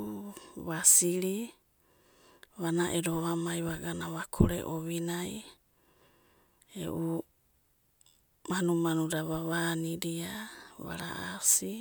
va'siri, vanaedo vamai vagana vakore ovinaii, e'u